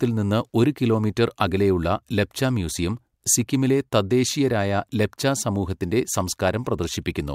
നിന്ന് ഒരു കിലോമീറ്റർ അകലെയുള്ള ലെപ്ച മ്യൂസിയം, സിക്കിമിലെ തദ്ദേശീയരായ ലെപ്ച സമൂഹത്തിന്റെ സംസ്കാരം പ്രദർശിപ്പിക്കുന്നു.